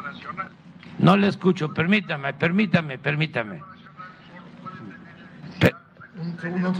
nacional. No le escucho, permítame, permítame, permítame.